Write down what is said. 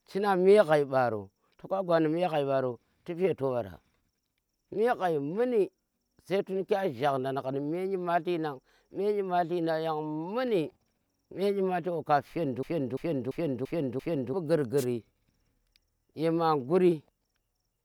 shi na me ghai mɓaro, tu feto mbara, me ghai muni, tun kye jhandan gha ne nyimalti na me nyimalti muni sai tun kye jhandan gha nu me myimalti nang muni wa fet mbu girgiri yema nguri